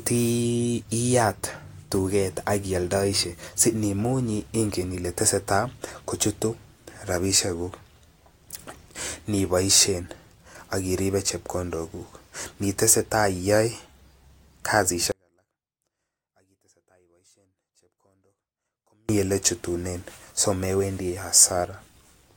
iyat tuget ak iyoldoisie, si inimunyi ingen ile tesetai kochutu rabisiekuk iniboisien akiripe chebkondoguk, initesetai iyoe kasisiek komi olechutunen so mewendi hasara.